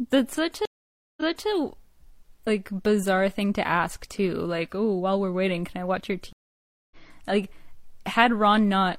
That's such a like bizarre thing to ask too. Like, oh, while we're waiting, can I watch your TV? Like, had Ron not